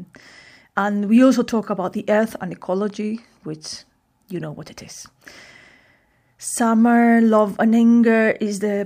And we also talk about the earth and ecology, which you know what it is. Summer, Love and Anger is the